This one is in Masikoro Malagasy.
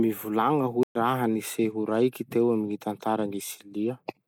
mivolagna hoe raha-niseho raiky teo amy gny tantaran'i Silia?